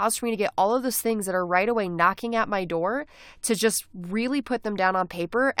for me to get all of those things that are right away knocking at my door to just really put them down on paper.